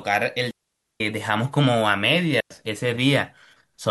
tocar el que dejamos como a medias ese día sobre